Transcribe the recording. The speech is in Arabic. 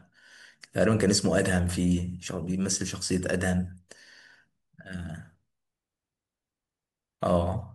تقريبا كان اسمه ادهم فيه شخ- بيمثل شخصية ادهم اه آه.